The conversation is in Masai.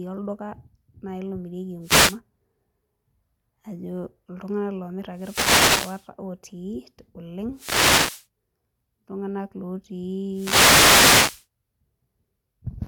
olduka nai lomirieki enkurma ajo iltung'anak lomirr ake irpayek ota otii oleng iltung'anak lotii.